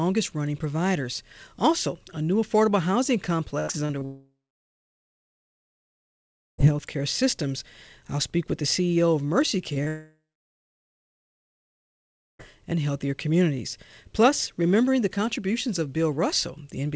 longest running providers. Also, a new affordable housing complex is underway healthcare systems. I'll speak with the CEO of Mercy Care and healthier communities. Plus, remembering the contributions of Bill Russell, the NBA